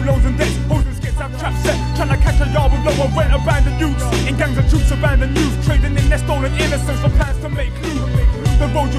loans and debts. Holes and skits have traps set. Trying to catch a yard with lower rent, abandoned youths. In gangs of troops, abandoned youth. Trading in their stolen innocence for plans to make loot. The roads of